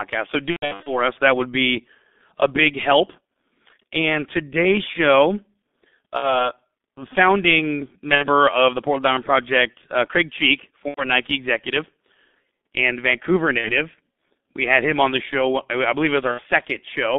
Podcasts. So do that for us. That would be a big help. And today's show, founding member of the Portland Diamond Project, uh, Craig Cheek, former Nike executive and Vancouver native. We had him on the show, I believe it was our second show,